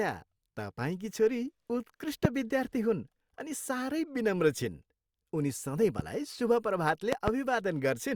जया, तपाईँकी छोरी उत्कृष्ट विद्यार्थी हुन् अनि साह्रै विनम्र छिन्। उनी सधैँ मलाई शुभ प्रभातले अभिवादन गर्छिन्।